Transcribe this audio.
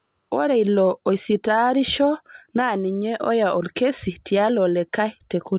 Ore ilo oisitaarisho naa ninye oya olkesi tialo olikae te